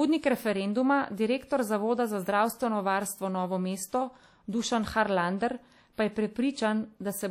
Pobudnik referenduma, direktor zavoda za zdravstveno varstvo Novo mesto, Dušan Harlander, pa je prepričan, da se